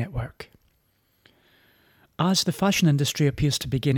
network. As the fashion industry appears to be gaining